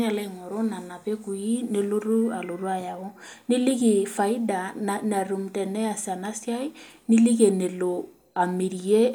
aingoru nena pengui ayau ,niliki faida natum tenes ena siai ,niliki enelo amirie